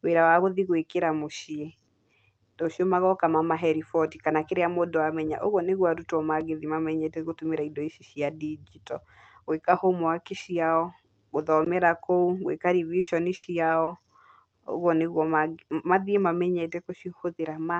wĩra wa gũthiĩ gwĩkira mũciĩ , rũciũ magoka mamahe riboti kana kĩrĩa mũndũ amenya, ũgũo nĩgũo arũtwo magĩthiĩ mamenye gũtũmĩra indo ici cia ndigito, gwĩka hũmuwaki ciao, gũthomera kũu , gwĩka revision ciao, ũgũo nĩgũo mathiĩ mamenyete gũcihũthĩra ma